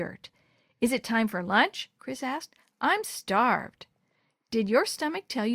yurt. Is it time for lunch? Chris asked. I'm starved. Did your stomach tell you